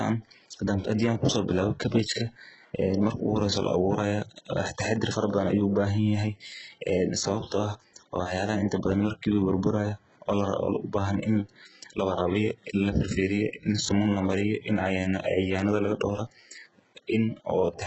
la aburo in